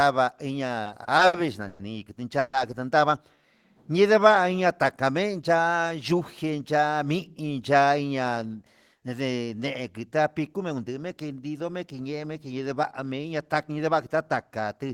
kindava iña'a ave nani kiticha kitendava ñiedeva'a ñatakamen ya'a yujen ya'á mi í ya'a ña nde ndenkita piku nun menke ihó idumenke ye'e menke kindeva'a mi iya'a tani ndebva tatakati